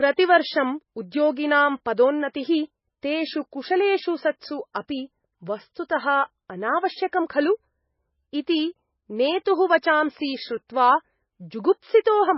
प्रतिवर्षं उद्योगिनां पदोन्नतिः, तेषु कुशलेषु सत्सु अपि वस्तुतः अनावश्यकं खलु? इति नेतुः वचांसि श्रुत्वा जुगुप्सितोऽहम्।